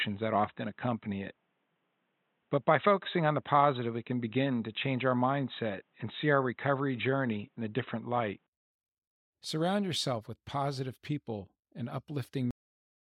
that often accompany it. But by focusing on the positive, we can begin to change our mindset and see our recovery journey in a different light. Surround yourself with positive people and uplifting